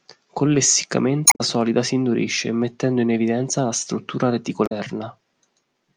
Con l'essiccamento solida si indurisce mettendo in evidenza la struttura reticolare interna.